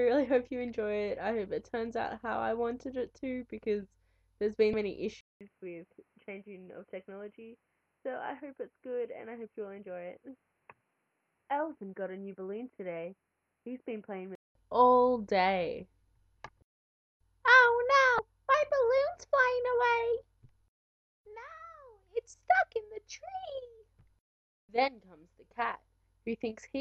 really hope you enjoy it. I hope it turns out how I wanted it to because there's been many issues with changing of technology. So I hope it's good and I hope you all enjoy it. Elvin got a new balloon today. He's been playing with it all day. Then comes the cat, who thinks he